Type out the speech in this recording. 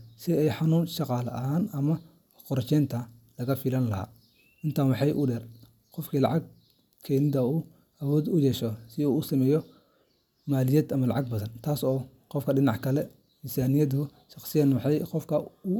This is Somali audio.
sida xanuun, shaqo la’aan, ama qarashaad lama filaan ah. Intaa waxaa dheer, qofka lacag kaydiya wuxuu awood u yeeshaa inuu sameeyo maalgelin mustaqbalka fog ah sida dhisashada guri, furashada ganacsi, ama helitaanka fursado waxbarasho. Miisaaniyaddu waxay noqonaysaa dariiqda ugu